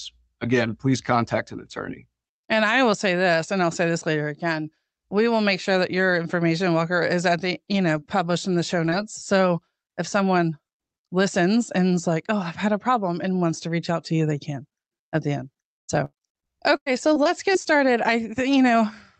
again, please contact an attorney. And I will say this, and I'll say this later again. We will make sure that your information, Walker, is at the, you know, published in the show notes. So if someone listens and is like, oh, I've had a problem and wants to reach out to you, they can at the end. So, okay, so let's get started. I, th- you know,